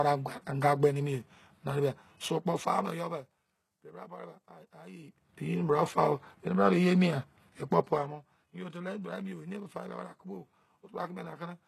wari anga agbe nimi ye. Na de bia, su kpo fa de yo be, be bra pa de bia, ah i yei, eyi ini braa fa o. Eni bra be eyi emi yan? E kpo puamo. Yingo, dolo ini bra a emi yo. Eniye be fae bia, weri aki bo o. Wo te bra ki ni aki ni